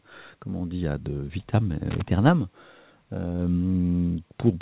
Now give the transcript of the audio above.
comment on dit, à de vitam aeternam, euh, pour,